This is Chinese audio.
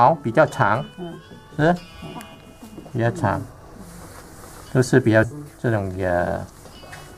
比较长，嗯，比较长，都是比较这种的，